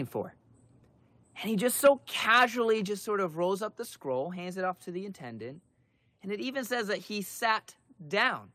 for. And he just so casually just sort of rolls up the scroll, hands it off to the attendant, and it even says that he sat down